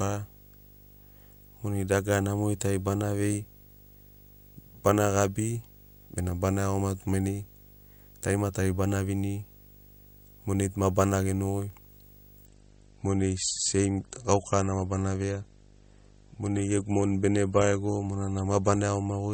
monai dagara namori tari bana vei, bana ḡabi bena bana iaḡoma tu mainai tarima tari bana viniri monai tu ma bana ḡenoḡoi monai seim ḡaukarana ma bana veia. Monai ḡegu moni bene barego monana ma bana iaḡomaḡoi